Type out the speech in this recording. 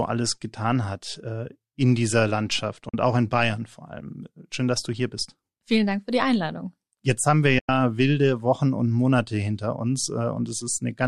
alles getan hat äh, in dieser Landschaft und auch in Bayern vor allem. Schön, dass du hier bist. Vielen Dank für die Einladung. Jetzt haben wir ja wilde Wochen und Monate hinter uns äh, und es ist eine